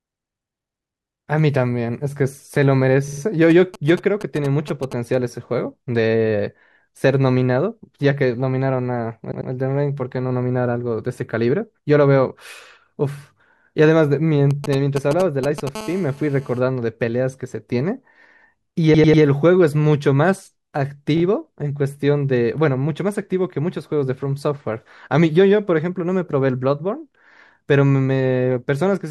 A mí también, es que se lo merece. Yo, yo, yo creo que tiene mucho potencial ese juego de ser nominado, ya que nominaron a Elden Ring, ¿por qué no nominar algo de ese calibre? Yo lo veo, uff. Y además, de, mien- de- mientras hablabas de Lies of P, me fui recordando de peleas que se tiene, y el juego es mucho más activo en cuestión de, bueno, mucho más activo que muchos juegos de From Software. A mí, yo, yo, por ejemplo, no me probé el Bloodborne, pero me, personas que